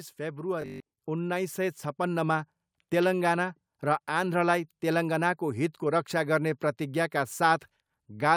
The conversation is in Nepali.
फेब्रुअरी उन्नाइस सय छपन्नमा तेलङ्गना र आन्ध्रलाई तेलङ्गनाको हितको रक्षा गर्ने प्रतिज्ञाका साथ